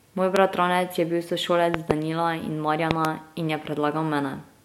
Moj bratranec je bil sošolec Danila in Marjana in je predlagal mene.